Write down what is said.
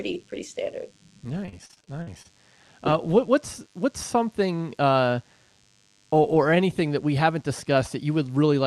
pretty, pretty standard. Nice. Nice. Uh, what, what's, what's something, uh, or, or anything that we haven't discussed that you would really